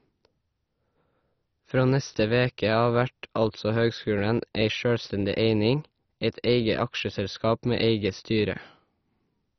Frå neste veke av vert altså høgskulen ei sjølvstendig eining, eit eige aksjeselskap med eige styre.